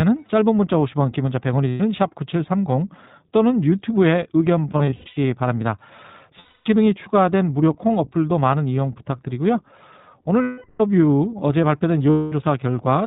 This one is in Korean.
참여는 짧은 문자 50원, 긴 문자 100원이 드는 샵 9730 또는 유튜브에 의견 보내주시기 바랍니다. 새로운 기능이 추가된 무료 콩 어플도 많은 이용 부탁드리고요. 오늘 인터뷰 어제 발표된 여론조사 결과